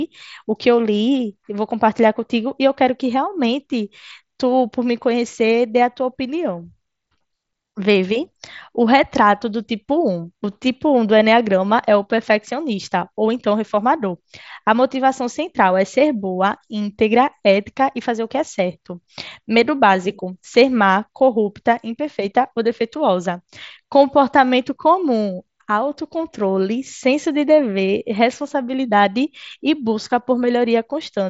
o que eu li, e vou compartilhar contigo, e eu quero que realmente tu, por me conhecer, dê a tua opinião. Vive. O retrato do tipo um. O tipo um do eneagrama é o perfeccionista, ou então reformador. A motivação central é ser boa, íntegra, ética e fazer o que é certo. Medo básico, ser má, corrupta, imperfeita ou defeituosa. Comportamento comum, autocontrole, senso de dever, responsabilidade e busca por melhoria constante